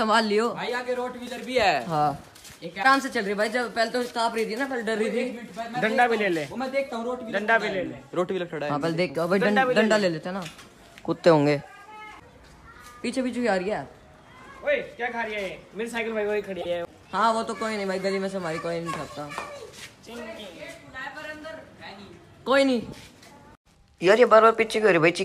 संभाल लियो भाई आगे रोड व्हीलर भी है हाँ आराम से चल रही भाई जब पहले तो कांप रही थी ना पहले डर रही थी डंडा भी ले ले मैं देखता हूं हूँ डंडा भी ले ले रोड व्हीलर खड़ा है हां पहले देख भाई डंडा ले लेते ना कुत्ते होंगे पीछे पीछे आ रही है ओए क्या खा रही है मेरी साइकिल भाई वही खड़ी है हाँ वो तो कोई नहीं भाई गली में से हमारी कोई नहीं खाता कोई नहीं यार ये बार बार पीछे क्यों भाई